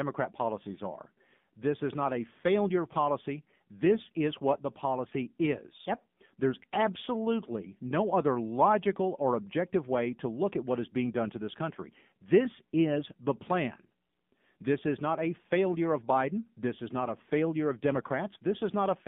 Democrat policies are. This is not a failure of policy. This is what the policy is. Yep. There's absolutely no other logical or objective way to look at what is being done to this country. This is the plan. This is not a failure of Biden. This is not a failure of Democrats. This is not a